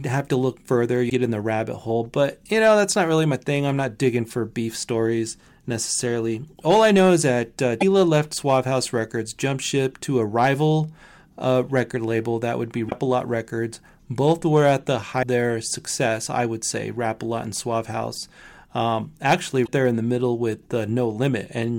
have to look further, you get in the rabbit hole. But you know, that's not really my thing. I'm not digging for beef stories necessarily. All I know is that uh, Tela left Suave House Records, jumped ship to a rival uh, record label that would be Rap-A-Lot Records. Both were at the height their success, I would say, Rap-A-Lot and Suave House. Um, actually, there in the middle with uh, No Limit. And